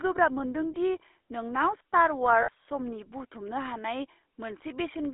गोब्राब मोन्दों दि नोंनाव स्टार वार्स समनि बुथुमनो हानाय मोनसे